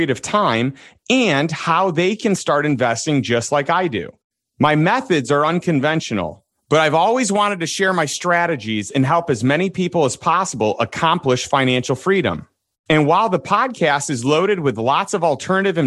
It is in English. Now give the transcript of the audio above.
of time and how they can start investing just like I do. My methods are unconventional but I've always wanted to share my strategies and help as many people as possible accomplish financial freedom. And while the podcast is loaded with lots of alternative